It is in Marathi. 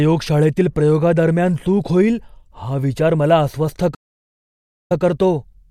प्रयोगशाळेतील प्रयोगादरम्यान चूक होईल हा विचार मला अस्वस्थ करतो.